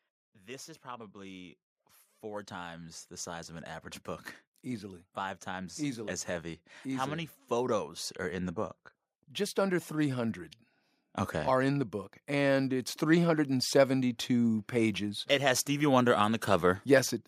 this is probably four times the size of an average book. Easily. Five times Easily. as heavy. Easily. How many photos are in the book? Just under 300 okay. are in the book, and it's 372 pages. It has Stevie Wonder on the cover. Yes, it